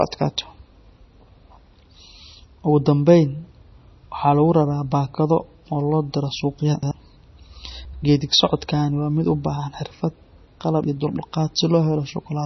adkaato. Ugu dambayn, waxaa lagu raraa baakado oo loo diro suuqyada. Geeddi-socodkani waa mid u baahan xirfad, qalab iyo dulqaad si loo helo shukulaato